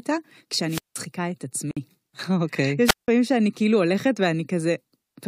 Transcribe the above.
איתה, כשאני מצחיקה את עצמי. אוקיי. Okay. לפעמים שאני כאילו הולכת ואני כזה,